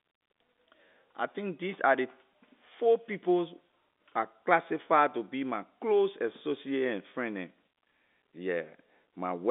I think these are ley four peoples I classify to be my close associate and friend neh yeah my